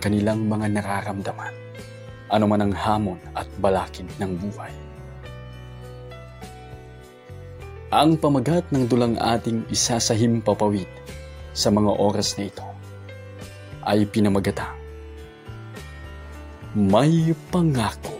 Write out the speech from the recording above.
kanilang mga nararamdaman anuman ang hamon at balakid ng buhay. Ang pamagat ng dulang ating isa sa himpapawid sa mga oras na ito ay pinamagata. May pangako